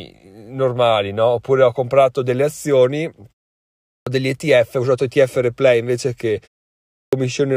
normali, no? Oppure ho comprato delle azioni, ho degli ETF, ho usato ETF Replay invece che commissioni